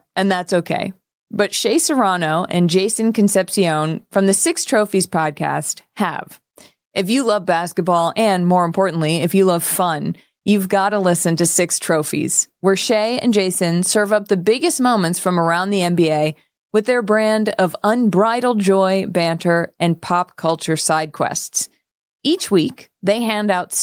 and that's okay. But Shea Serrano and Jason Concepcion from the Six Trophies podcast have. If you love basketball, and more importantly, if you love fun, you've got to listen to Six Trophies, where Shay and Jason serve up the biggest moments from around the NBA with their brand of unbridled joy, banter, and pop culture side quests. Each week, they hand out